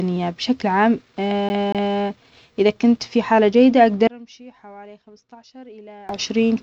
البدنية بشكل عام إذا كنت في حالة جيدة يقدر أمشي حوالي خمستاشر إلى عشرين